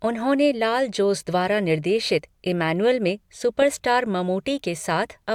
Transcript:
उन्होंने लाल जोस द्वारा निर्देशित 'इमैन्युअल' में सुपरस्टार ममूटी के साथ